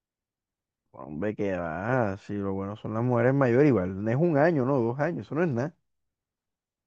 Hombre, que va, si lo bueno son las mujeres mayores, igual, no es un año, no, dos años, eso no es nada.